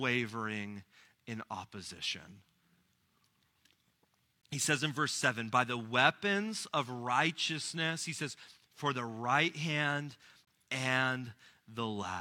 unwavering in opposition he says in verse 7 by the weapons of righteousness, he says, for the right hand and the left.